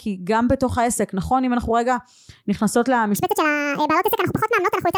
כי גם בתוך העסק, נכון, אם אנחנו רגע נכנסות למשבצת של הבעלות עסק, אנחנו פחות מאמנות, אנחנו יותר